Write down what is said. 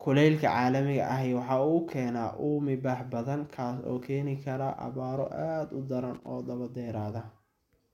Kulaylka caalamiga ahi waxa uu keenaa uumi-bax badan, kaas oo keeni kara abaaro aad u daran oo daba dheeraada.